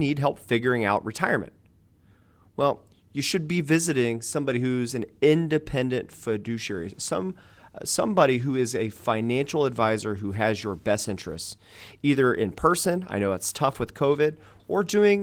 need help figuring out retirement? Well, you should be visiting somebody who's an independent fiduciary, some somebody who is a financial advisor who has your best interests, either in person, I know it's tough with COVID, or doing